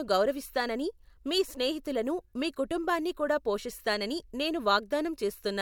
గౌరవిస్తానని, మీ స్నేహితులను, మీ కుటుంబాన్ని కూడా పోషిస్తానని నేను వాగ్దానం చేస్తున్నాను.